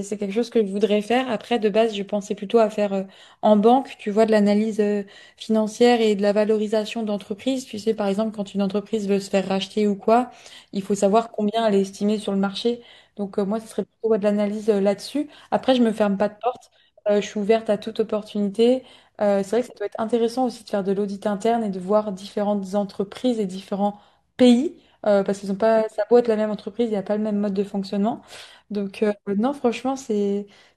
c'est quelque chose que je voudrais faire. Après, de base, je pensais plutôt à faire euh, en banque, tu vois, de l'analyse euh, financière et de la valorisation d'entreprise. Tu sais, par exemple, quand une entreprise veut se faire racheter ou quoi, il faut savoir combien elle est estimée sur le marché. Donc euh, moi, ce serait plutôt ouais, de l'analyse euh, là-dessus. Après, je me ferme pas de porte. Euh, je suis ouverte à toute opportunité. Euh, c'est vrai que ça doit être intéressant aussi de faire de l'audit interne et de voir différentes entreprises et différents pays euh, parce qu'ils ont pas, ça a beau être la même entreprise, il n'y a pas le même mode de fonctionnement. Donc, euh, non, franchement, c'est